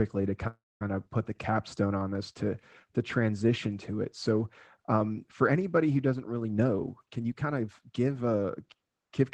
to kind of put the capstone on this to to transition to it. So um, for anybody who doesn't really know, can you kind of give a give